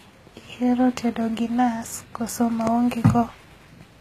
Ihero tedo gi nas koso maonge go?